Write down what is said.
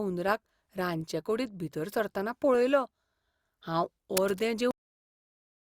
हुंदराक रांदचेकुडींत भितर सरतना पळयलो. हांव अर्दे जेवलां,